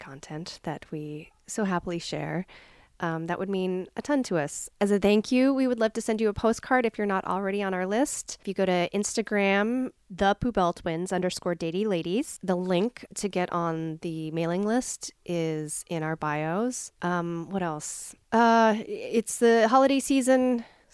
content that we so happily share. Um, that would mean a ton to us. As a thank you, we would love to send you a postcard if you're not already on our list. If you go to Instagram, the Poubelle Twins underscore Dady Ladies, the link to get on the mailing list is in our bios. Um, what else? Uh, it's the holiday season.